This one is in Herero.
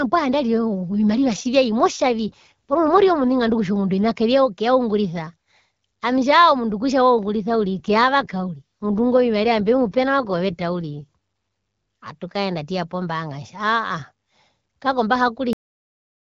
mbwae andarire ovimariva tjivyai motjavi porumwe morire omuningandu kutja ovina keyaungurisa ami etja aaahaa omundu kutja waungurisa uriri keyavaka uri omundo vimariva mbemupe nawa koveta uriri atukaenda atuya pombaanga atja aaahaa kako mbahara okurihindira